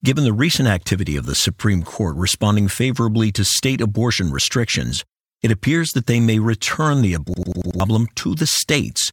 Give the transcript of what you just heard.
given the recent activity of the Supreme Court responding favorably to state abortion restrictions, it appears that they may return the abortion problem to the states